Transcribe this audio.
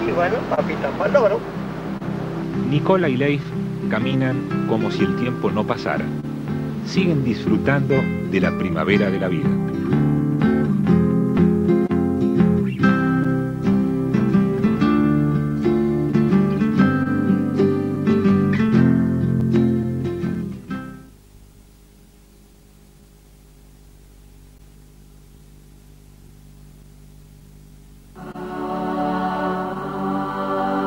y bueno, papita el loro. Nicola y Leif caminan como si el tiempo no pasara. Siguen disfrutando de la primavera de la vida.